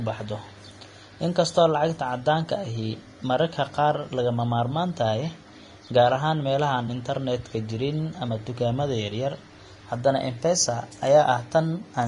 ubahdoh, in kaastoh lacagta cadanka ay hin marka qar laga marman tahay, gar ah han internetka jin ama tugamada yar yar, hadanah mpesa aya ah tan